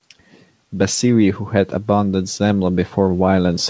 Bassiri, who had abandoned Zemla before violence